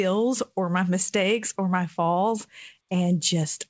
spills or my mistakes or my falls and just